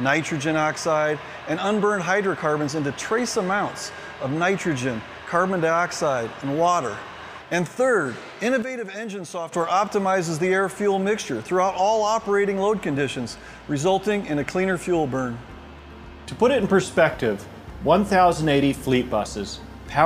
nitrogen oxide, and unburned hydrocarbons into trace amounts of nitrogen, carbon dioxide, and water. And third, innovative engine software optimizes the air-fuel mixture throughout all operating load conditions, resulting in a cleaner fuel burn. To put it in perspective, 1,080 fleet buses, powered